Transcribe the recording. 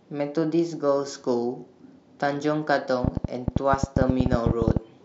Methodist Girls' School Tanjong Katong and Tuas Terminal Road